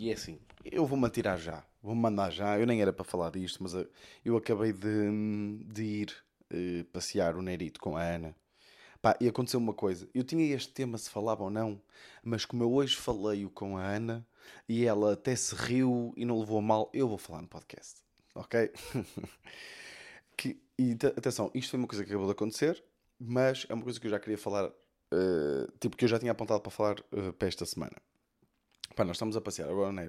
e é assim, eu vou-me atirar já. Vou-me mandar já. Eu nem era para falar disto, mas eu acabei de, de ir uh, passear o Nerito com a Ana. Pá, e aconteceu uma coisa. Eu tinha este tema se falava ou não, mas como eu hoje falei-o com a Ana e ela até se riu e não levou a mal, eu vou falar no podcast. Ok? que, e atenção, isto foi uma coisa que acabou de acontecer, mas é uma coisa que eu já queria falar eh, tipo que eu já tinha apontado para falar uh, para esta semana. Pá, nós estamos a passear agora, Neiro.